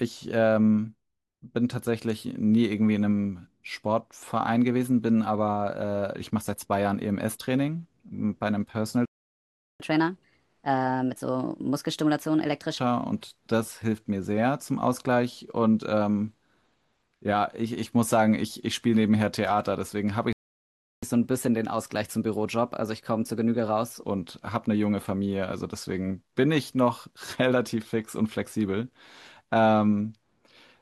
ich ähm, bin tatsächlich nie irgendwie in einem Sportverein gewesen, bin aber, äh, ich mache seit zwei Jahren EMS-Training m, S-Training m, bei einem Personal Trainer äh, mit so Muskelstimulation elektrischer und das hilft mir sehr zum Ausgleich. Und ähm, ja, ich, ich muss sagen, ich, ich spiele nebenher Theater, deswegen habe ich so ein bisschen den Ausgleich zum Bürojob. Also ich komme zur Genüge raus und habe eine junge Familie, also deswegen bin ich noch relativ fix und flexibel. Ähm,